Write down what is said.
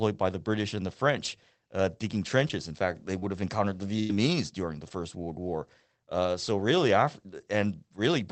by the British and the French uh, digging trenches. In fact, they would have encountered the Vietnamese during the First World War. Uh, so really, Af- and really